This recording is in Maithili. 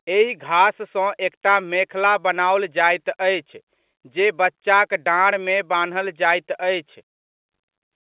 एहि घास सँ एकटा मेखला बनाओल जाइत अछि, जे बच्चाक डाँड़मे बान्हल जाइत अछि।